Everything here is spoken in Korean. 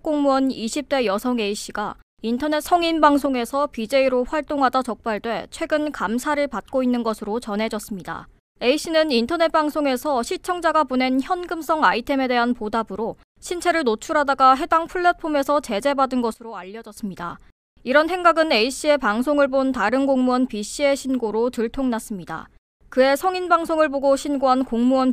공무원 20대 여성 A씨가 인터넷 성인 방송에서 BJ로 활동하다 적발돼 최근 감사를 받고 있는 것으로 전해졌습니다. A씨는 인터넷 방송에서 시청자가 보낸 현금성 아이템에 대한 보답으로 신체를 노출하다가 해당 플랫폼에서 제재받은 것으로 알려졌습니다. 이런 행각은 A씨의 방송을 본 다른 공무원 B씨의 신고로 들통났습니다. 그의 성인 방송을 보고 신고한 공무원